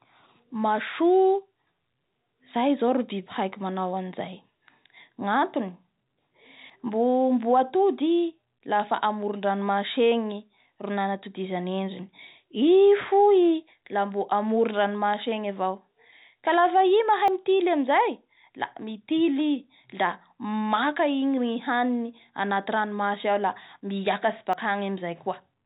Maso izay zao ro biby haiko manao anizay gnatony mbo ataody i lafa amboron-dranomasy egny ny nanatodizan'ny endriny i foy la mbo amry ndranomasy egny avao ka lafa i mahay mitily amizay; mitily i la maka i ny haninyanaty ranomasy ao la miakatsy bakany amizay koa.